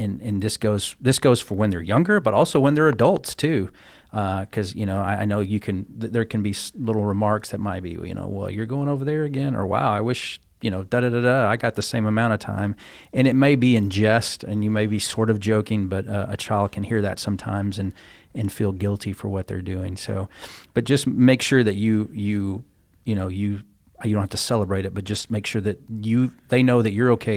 and and this goes this goes for when they're younger, but also when they're adults too. Because uh, you know, I, I, know you can. Th- there can be little remarks that might be, you know, well, you're going over there again, or wow, I wish you know, da da da da, I got the same amount of time. And it may be in jest and you may be sort of joking, but uh, a child can hear that sometimes and, and feel guilty for what they're doing. So, but just make sure that you you you know you you don't have to celebrate it, but just make sure that you they know that you're okay,